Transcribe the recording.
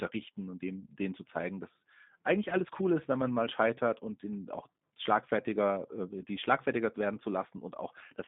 unterrichten und dem, denen zu zeigen, dass eigentlich alles cool ist, wenn man mal scheitert und den, auch schlagfertiger, äh, die schlagfertiger werden zu lassen und auch das